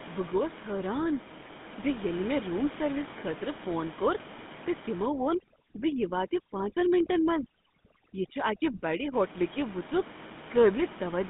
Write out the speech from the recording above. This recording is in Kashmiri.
بہ گوس حیران زِییٚلہ مےٚ روم سروس خٲطرٕ فون كوٚر تہٕ تمو ووٚن ز یہ واتہِ پانژن منٹن منٛز، یہ چھ اکہ بڑ ہوٹل کہ وژُک قابل توجہ